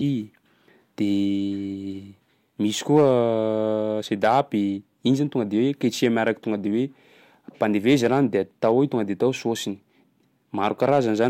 De misy koa sedaap, igny zany tonga de hoe ketreha miaraky tonga de hoe ampandevezy rano de atao io tonga de atao saosiny, maro karazany zany